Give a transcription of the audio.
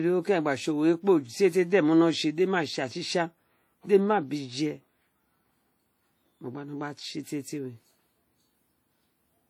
ri ogho keren gba tsi tie owua mó kpe no tsi éè di emì ma tsi atsi tsan di emì ma bi je mo gba no gba tsr gba